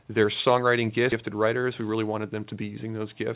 their songwriting gifts. writers. We really wanted them to be using those gifts